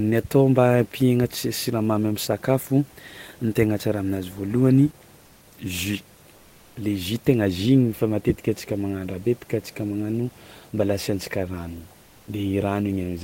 ny atao mba hampiegna tsi- ny siramamy am'sakafo, ny tegna tsara aminazy voalohany jus le jus tegna jus igny fa matetiky antsika magnano raha be baka tsika magnano mbôla asiàntsika rano de rano igny am'zay